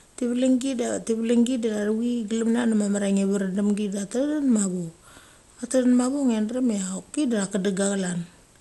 tivelgi da cha thuchi glemna da mamar cha veren dem gi da a tethin mavo. A tethin mavo nge drem cha choki da kedenga chlan.